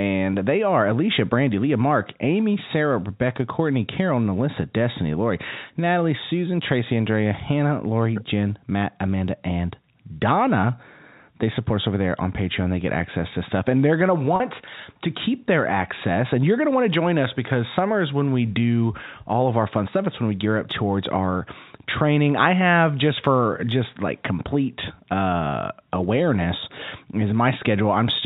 And they are Alicia, Brandy, Leah, Mark, Amy, Sarah, Rebecca, Courtney, Carol, Melissa, Destiny, Lori, Natalie, Susan, Tracy, Andrea, Hannah, Lori, Jen, Matt, Amanda, and Donna. They support us over there on Patreon. They get access to stuff, and they're going to want to keep their access. And you're going to want to join us because summer is when we do all of our fun stuff. It's when we gear up towards our training I have just for just like complete uh, awareness is my schedule. I'm